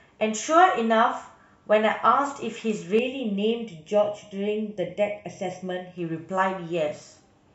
and sure enough when I asked if he's really named George during the deck assessment he replied yes